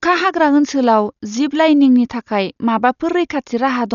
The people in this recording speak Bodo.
अखा हाग्रा ओनसोलाव जिप लाइनिंनि थाखाय माबाफोर रैखाथि राहा दं